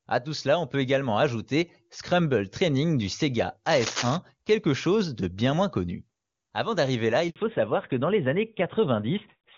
À tout cela, on peut également ajouter Scramble Training du Sega AS1, quelque chose de bien moins connu. Avant d'arriver là, il faut savoir que dans les années 90,